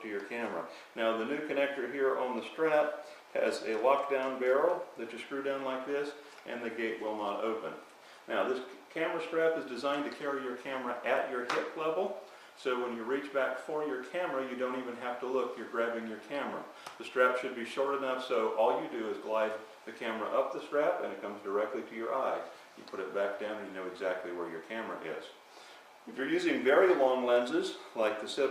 to your camera. Now the new connector here on the strap has a lockdown barrel that you screw down like this and the gate will not open. Now this camera strap is designed to carry your camera at your hip level so when you reach back for your camera you don't even have to look, you're grabbing your camera. The strap should be short enough so all you do is glide the camera up the strap and it comes directly to your eye. You put it back down and you know exactly where your camera is. If you're using very long lenses, like the